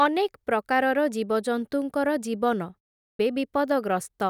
ଅନେକ୍ ପ୍ରକାରର ଜୀବଜନ୍ତୁଙ୍କର ଜୀବନ, ଏବେ ବିପଦଗ୍ରସ୍ତ ।